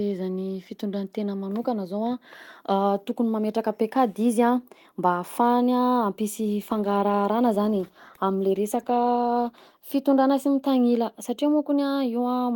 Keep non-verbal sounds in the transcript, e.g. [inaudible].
fifehezany fitondran-tena magnokany zao a, [hesitation] tokony mametraka paikady izy a mba ahafahany hampisy fangaraharana zany amin'le resaka [hesitation] fitondrana sy mitanila satria mankony a io